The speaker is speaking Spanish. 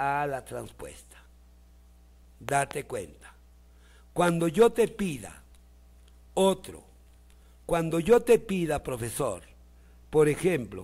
A la transpuesta. Date cuenta. Cuando yo te pida otro, cuando yo te pida, profesor, por ejemplo,